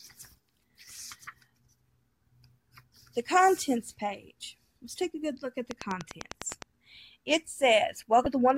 The contents page. Let's take a good look at the contents. It says, Welcome to the wonderful